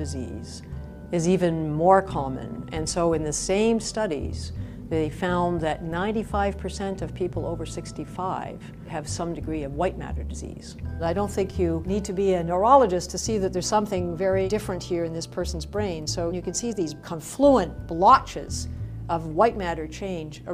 disease is even more common, and so in the same studies, they found that 95% of people over 65 have some degree of white matter disease. I don't think you need to be a neurologist to see that there's something very different here in this person's brain. So you can see these confluent blotches of white matter change